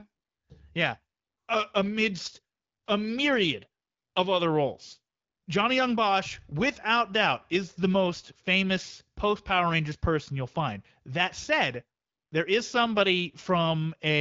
Yeah, uh, amidst a myriad of other roles. Johnny Young Bosch, without doubt, is the most famous post Power Rangers person you'll find. That said, there is somebody from